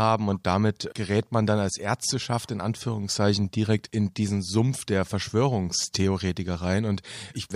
haben und damit gerät man dann als Ärzteschaft in Anführungszeichen direkt in diesen Sumpf der Verschwörungstheoretiker rein. Und ich